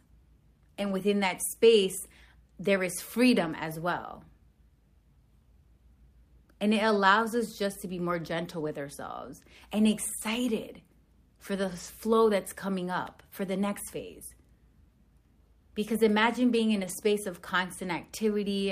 And within that space, there is freedom as well. And it allows us just to be more gentle with ourselves and excited for the flow that's coming up for the next phase. Because imagine being in a space of constant activity